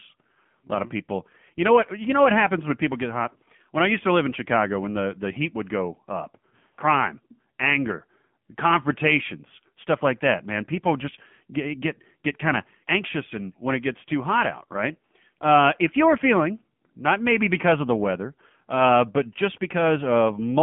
A lot of mm-hmm. people. You know what? You know what happens when people get hot. When I used to live in Chicago, when the the heat would go up, crime, anger, confrontations, stuff like that. Man, people just get get, get kind of anxious and when it gets too hot out, right? Uh, if you are feeling not maybe because of the weather, uh, but just because of